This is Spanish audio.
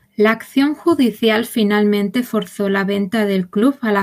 La acción judicial finalmente forzó la venta del club a la